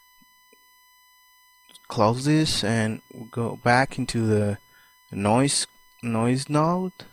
close this and go back into the noise noise node